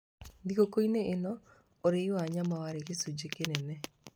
Thigũkũ-inĩ ĩno, ũrĩi wa nyama warĩ gĩcunjĩ kĩnene.